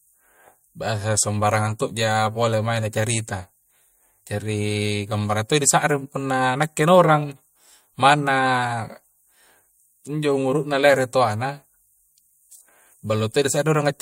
baha sambarang to'ja pole maeng na cerita jari gammara to di sa'ring punna nakke na urang manna injo umuru'na lere toana ballo to di sa'ring